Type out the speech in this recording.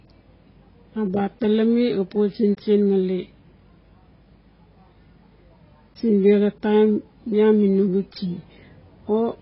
iaa ba ata lami xapu tsintsin ngali siin biaxa taim iaa mi nugu tsie o